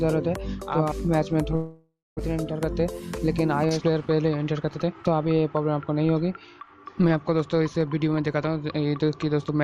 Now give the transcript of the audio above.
user होते तो आप मैच में थोड़ी बाद एंटर करते लेकिन आई प्लेयर पहले एंटर करते थे तो अभी ये प्रॉब्लम आपको नहीं होगी मैं आपको दोस्तों इस वीडियो में दिखाता हूँ ये देखिए दोस्तों